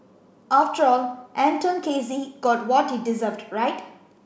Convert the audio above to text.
after all Anton Casey got what he deserved right